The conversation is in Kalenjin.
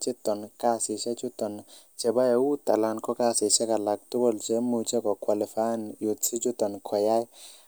chuton kasisiek chuton chebo eut anan ko kasisiek alak tugul cheimuche ko kwalifaen youths ichuton koyai